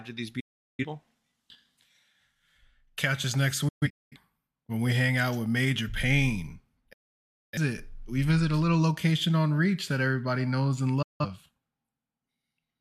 to these beautiful people? Catch us next week when we hang out with Major Pain visit we visit a little location on Reach that everybody knows and love.